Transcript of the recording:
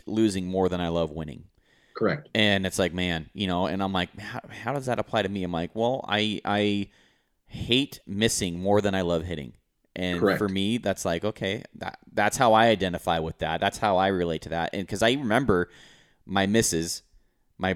losing more than I love winning. Correct. And it's like, man, you know, and I'm like, how, how does that apply to me? I'm like, well, I I hate missing more than I love hitting. And Correct. for me, that's like, okay, that, that's how I identify with that. That's how I relate to that. And because I remember my misses my